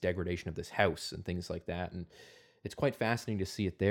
degradation of this house and things like that and it's quite fascinating to see it there